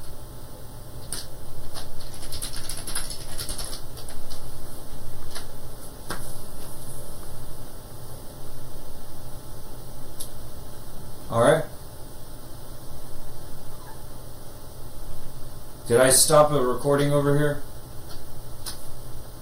All right. Did I stop a recording over here?